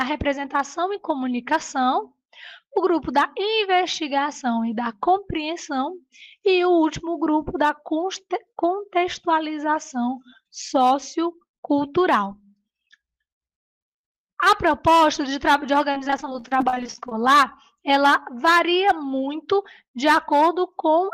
representação e comunicação, o grupo da investigação e da compreensão, e o último grupo da contextualização sociocultural. A proposta de, de organização do trabalho escolar ela varia muito de acordo com